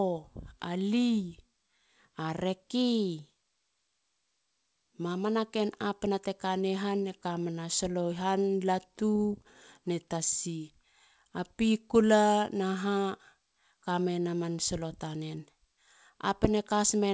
a li. a reki. mamana ken apena ka ne han ekamena solo. i han latu ne tasi. A pikula naha. kameyena man solo tanen. apena ka has mena